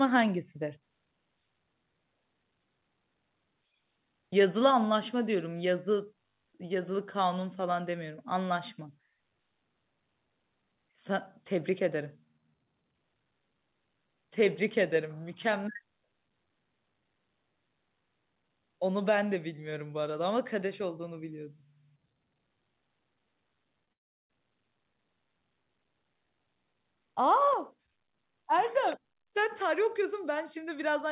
hangisidir? Yazılı anlaşma diyorum. Yazı yazılı kanun falan demiyorum. Anlaşma. Sa- tebrik ederim. Tebrik ederim. Mükemmel. Onu ben de bilmiyorum bu arada ama Kadeş olduğunu biliyordum. Aa, Erdem. Sen tarih okuyorsun. Ben şimdi birazdan